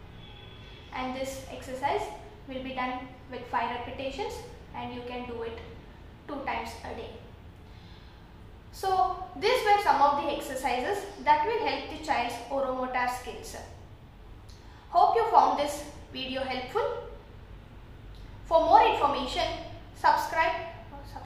and this exercise will be done with 5 repetitions and you can do it 2 times a day. So these were some of the exercises that will help the child's oromotor skills. Hope you found this video helpful. For more information, subscribe. Oh,